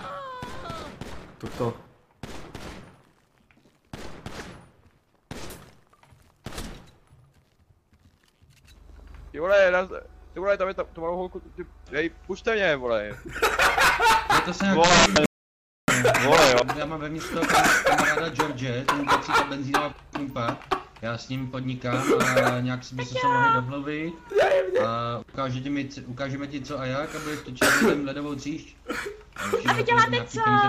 To Ty vole, raz, ty vole, tam je tam, tu malou holku, ty, hej, pušte mě, vole. Já to jsem vole, vole, jo. Já mám ve městě kamaráda George, ten patří ta benzínová pumpa. Já s ním podnikám a nějak jsme se se mohli domluvit. A ukážete mi, ukážeme ti co a jak a budeš točit ten ledovou tříšť. A vy děláte co?